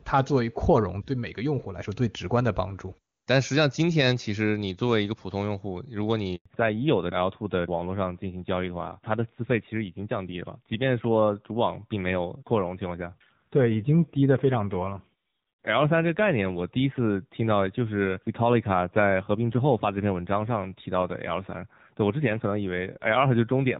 它作为扩容对每个用户来说最直观的帮助。但实际上，今天其实你作为一个普通用户，如果你在已有的 L2 的网络上进行交易的话，它的资费其实已经降低了，即便说主网并没有扩容情况下，对，已经低的非常多了。L 三这个概念，我第一次听到就是 Vitalika 在合并之后发这篇文章上提到的 L 三。对我之前可能以为 L 二就是终点